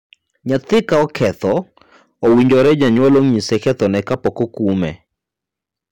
Nyathi ka oketho, owinjore janyuol onyise kethone kapok okume.